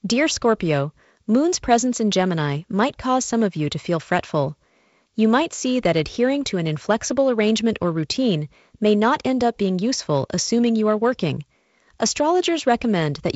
Dear Scorpio, Moon's presence in Gemini might cause some of you to feel fretful. You might see that adhering to an inflexible arrangement or routine may not end up being useful, assuming you are working. Astrologers recommend that